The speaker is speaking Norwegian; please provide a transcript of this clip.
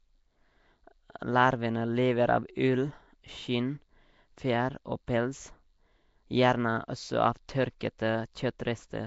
Larvene lever av ull , skinn , fjær og pels, gjerne også av tørkete kjøttrester.